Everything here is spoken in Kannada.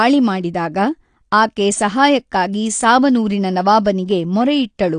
ದಾಳಿ ಮಾಡಿದಾಗ ಆಕೆ ಸಹಾಯಕ್ಕಾಗಿ ಸಾವನೂರಿನ ನವಾಬನಿಗೆ ಮೊರೆಯಿಟ್ಟಳು.